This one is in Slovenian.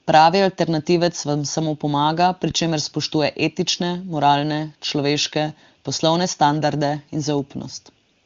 Pravi alternativec vam samo pomaga, pri čemer spoštuje etične, moralne, človeške, poslovne standarde in zaupnost.